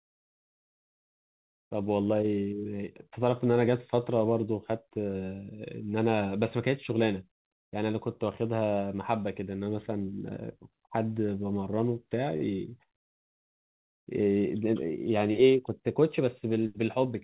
طب والله انت تعرف ان انا جت فتره برضو خدت آه، ان انا بس ما كانتش شغلانه يعني انا كنت واخدها محبه كده ان انا مثلا حد بمرنه بتاعي إيه، يعني ايه كنت كوتش بس بال- بالحب